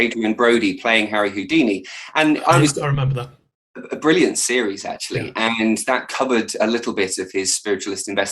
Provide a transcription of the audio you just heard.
adrien brody playing harry houdini and i was i remember that a brilliant series actually yeah. and that covered a little bit of his spiritualist